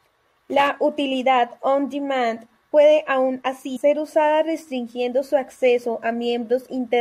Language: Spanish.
La utilidad on-demand puede aun así ser usada restringiendo su acceso a miembros